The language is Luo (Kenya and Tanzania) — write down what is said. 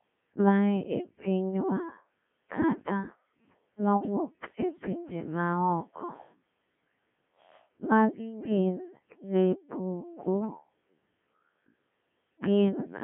ma e pinywa kata mawuok e pinje ma oko. Magi gin le bungu. Gin